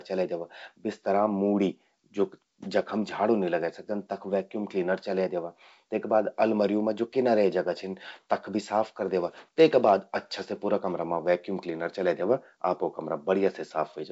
चलै द्यवा। बिस्तरा मूड़ि, जख हम झाड़ू नि लगै सकदन, तख वैक्यूम क्लीनर चलै द्यवा। तेका बाद ज्वो अलमर्यूं मां किनारे जगा छिन, तख भि वैक्यूम क्लीनर चलै द्यवा। तेका बाद अच्छा से पूरा कमरा मां वैक्यूम क्लीनर चलै द्यवा। आपो कमरा बणिया से साफ ह्वे